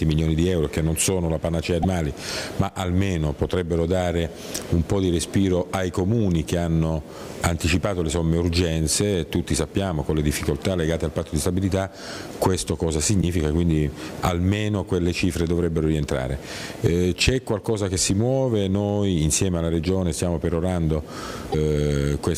milioni di euro che non sono la panacea mali ma almeno potrebbero dare un po' di respiro ai comuni che hanno anticipato le somme urgenze, tutti sappiamo con le difficoltà legate al patto di stabilità questo cosa significa, quindi almeno quelle cifre dovrebbero rientrare. Eh, C'è qualcosa che si muove, noi insieme alla Regione stiamo perorando eh,